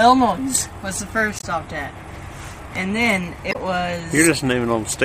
Illinois was the first stopped at. And then it was. You're just naming all the